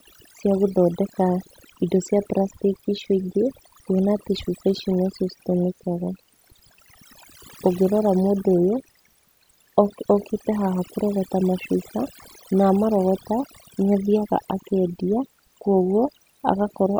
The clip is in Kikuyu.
cia gũthondeka indo cia burathitĩki icio ingĩ, kuona atĩ indo icio nocio citũmĩkaga. Ũngĩrora mũndũ ũyũ, okĩ okĩte haha kũrogota macuba, na arogota, nĩ athiaga akendia kuoguo agakorwo